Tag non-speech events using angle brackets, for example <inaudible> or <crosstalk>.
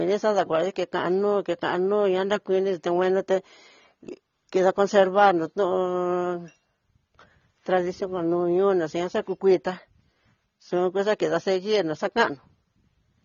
kuani xadakua kekanó kenkano kekañoña nrukueni xhiti nguenote kida consevar nrutun tradición naxa ku kuita xontuta kida seguir, noxakano uj. <hesitation>